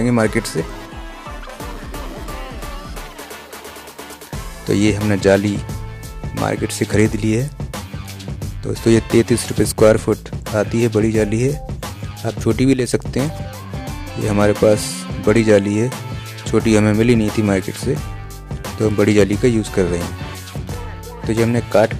आएंगे मार्केट से तो ये हमने जाली मार्केट से ख़रीद ली है तो दोस्तों ये तैंतीस रुपये स्क्वायर फुट आती है बड़ी जाली है आप छोटी भी ले सकते हैं ये हमारे पास बड़ी जाली है छोटी हमें मिली नहीं थी मार्केट से तो हम बड़ी जाली का यूज़ कर रहे हैं तो ये हमने काट